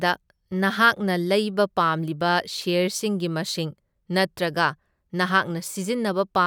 ꯅꯍꯥꯛꯅ ꯂꯩꯕ ꯄꯥꯝꯂꯤꯕ ꯁꯦꯌꯔꯁꯤꯡꯒꯤ ꯃꯁꯤꯡ ꯅꯠꯇ꯭ꯔꯒ ꯅꯍꯥꯛꯅ ꯁꯤꯖꯤꯟꯅꯕ